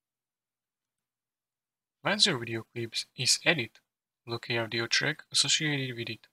Once your video clip is added, locate audio track associated with it.